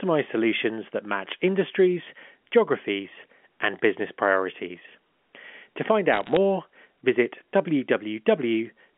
customized solutions that match industries, geographies, and business priorities. To find out more, visit www